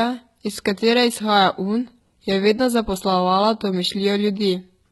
iz katere izhaja Un, je vedno zaposlovala domišljijo ljudi.